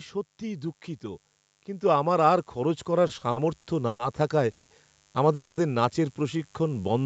সত্যিই দুঃখিত কিন্তু আমার আর খরচ করার সামর্থ্য না থাকায় আমাদের নাচের প্রশিক্ষণ বন্ধ